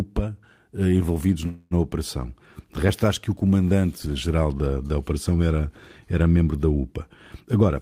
UPA, envolvidos na operação. De resto, acho que o comandante-geral da, da operação era, era membro da UPA. Agora,